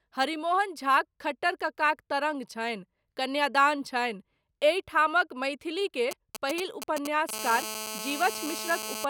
हरिमोहन झाक खट्टर कक्काक तरङ्ग छनि, कन्यादान छनि, एहिठामक मैथिलीके पहिल उपन्यासकार जीवछ मिश्रक